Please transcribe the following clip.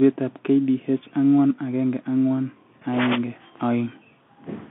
atebeetap KDH414-12 :